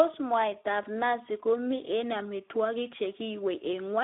mwaitab nazi komi eng amitwogik che giiwei eng